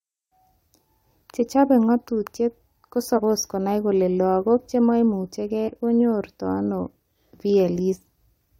Chechobe ngatutiet kosopos konai kole lakuk chemaimuchike konyotory ano VLEs